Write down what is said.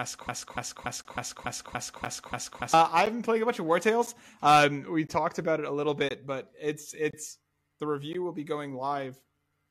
asked Uh, I've been playing a bunch of Wartales. Um, we talked about it a little bit, but it's it's the review will be going live